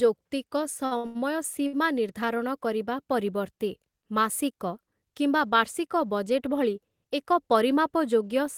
ଅଯୌକ୍ତିକ ସମୟ ସୀମା ନିର୍ଦ୍ଧାରଣ କରିବା ପରିବର୍ତ୍ତେ, ମାସିକ କିମ୍ବା ବାର୍ଷିକ ବଜେଟ୍‌ ଭଳି ଏକ ପରିମାପଯୋଗ୍ୟ